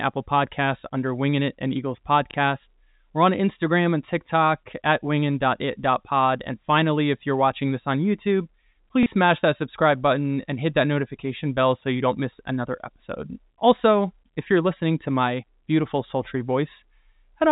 Apple Podcasts under Winging It and Eagles Podcast. We're on Instagram and TikTok at wingin.it.pod. And finally, if you're watching this on YouTube, please smash that subscribe button and hit that notification bell so you don't miss another episode. Also, if you're listening to my beautiful, sultry voice, head